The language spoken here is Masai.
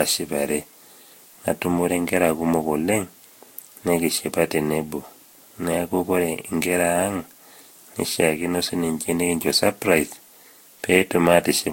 ashipare, natumore inkera kumok oleng' nekishipa tenebo, neaku Kore inkera aang', keishaakino siininye nikincho surprise pee etum atishipata